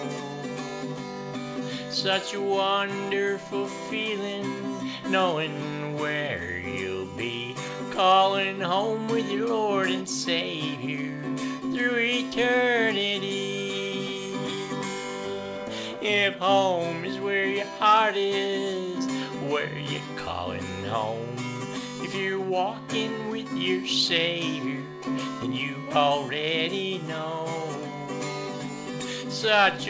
such a wonderful feeling knowing where you'll be, calling home with your Lord and Savior through eternity. If home is where your heart is, where you're calling home, if you're walking with your Savior, then you already know such